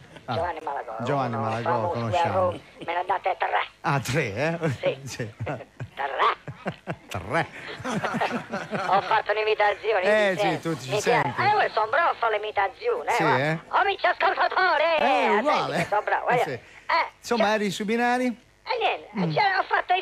Ah. Giovanni Malagò. Giovanni uno Malagò, famoso, conosciamo. Guerro, me l'ha data tre. Ah, tre, eh? Sì. sì. tre. tre. Ho fatto un'imitazione. Eh sì, sei. tu ci mi senti. Eh, voi sono bravo a fare l'imitazione. Sì, eh, va. eh? Amici ascoltatore! Eh, eh uguale. sono bravo. Sì. Eh, eh, Insomma, cioè... eri sui binari? E niente, mm. cioè, ho fatto i